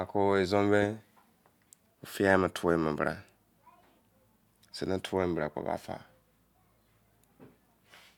ku ne fia tho mene ba fa,